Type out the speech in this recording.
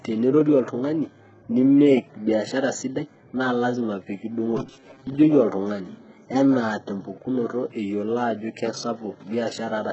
tenirorie oltung'ani, nimake biashara sidai naa lazima pee kidung'oki. ijoki oltung'ani anaa te mpukunoto eyiolo ajo kesapuk biashara